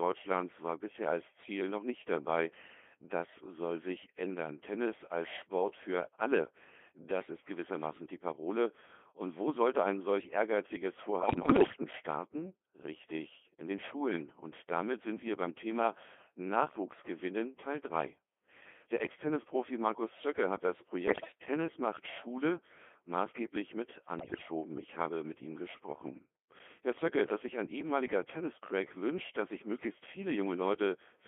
Deutschlands war bisher als Ziel noch nicht dabei. Das soll sich ändern. Tennis als Sport für alle. Das ist gewissermaßen die Parole. Und wo sollte ein solch ehrgeiziges Vorhaben am besten starten? Richtig, in den Schulen. Und damit sind wir beim Thema Nachwuchsgewinnen Teil 3. Der Ex-Tennisprofi Markus Zöcke hat das Projekt Tennis macht Schule maßgeblich mit angeschoben. Ich habe mit ihm gesprochen. Herr Zöcke, dass sich ein ehemaliger Tennis-Crack wünscht, dass sich möglichst viele junge Leute